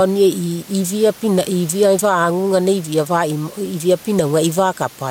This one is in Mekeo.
auni e'i ifia gae faagu gaina ifina faima, ifia pinaugai fakapaii